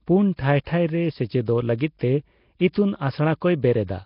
ᱯᱩᱱ ᱴᱷᱟᱹᱭᱼᱴᱷᱟᱹᱭ ᱨᱮ ᱥᱮᱪᱮᱫᱚᱜ ᱞᱟ.ᱜᱤᱫ ᱛᱮ ᱤᱛᱩᱱ ᱟᱥᱲᱟ ᱠᱚᱭ ᱵᱮᱨᱮᱫᱟ ᱾